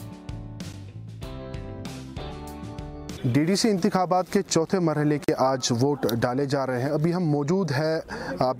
DDC इंतबात के चौथे मरहले के आज वोट डाले जा रहे हैं अभी हम मौजूद है